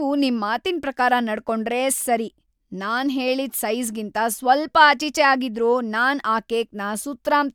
ನಿಮ್ಮಾತಿನ್‌ ಪ್ರಕಾರ ನಡ್ಕೊಂಡ್ರೆ ಸರಿ. ನಾನ್‌ ಹೇಳಿದ್‌ ಸೈಜಿ಼ಗಿಂತ ಸ್ವಲ್ಪ ಆಚೀಚೆ ಆಗಿದ್ರೂ ನಾನ್‌ ಆ ಕೇಕ್‌ನ ಸುತರಾಂ